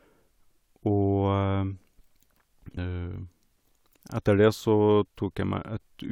Og etter det så tok jeg meg et